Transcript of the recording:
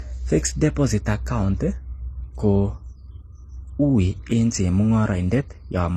Fixed deposit account i ko uiy en chemung'oroindet yon